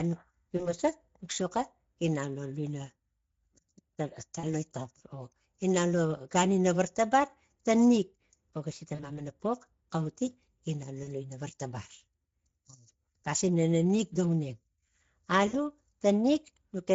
gi moso nuk suxa ginang lo lui ina tala tala o inang lo gan ina vartabar. A pasin ina nik ga uneng aiu ta nik nuk ken